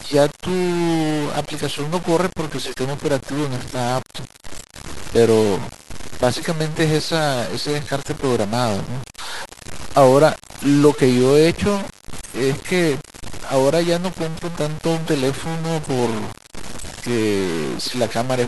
ya tu aplicación no corre porque el sistema operativo no está apto. Pero básicamente es esa, ese descarte programado, ¿no? Ahora, lo que yo he hecho es que ahora ya no compro tanto un teléfono porque si la cámara es